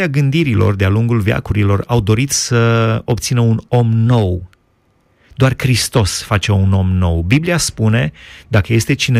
gândirilor de-a lungul veacurilor au dorit să obțină un om nou. Doar Hristos face un om nou. Biblia spune, dacă este cineva